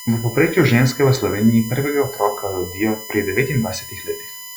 V povprečju ženske v Sloveniji prvega otroka rodijo pri devetindvajsetih letih.